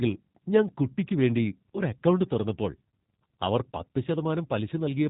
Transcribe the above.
ഞാൻ കുട്ടിക്ക് വേണ്ടി ഒരു അക്കൗണ്ട് തുറന്നപ്പോൾ അവർ പത്ത് ശതമാനം പലിശ നൽകിയപ്പോ